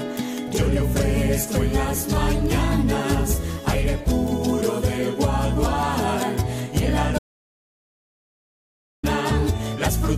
Yo le ofrezco en las mañanas aire puro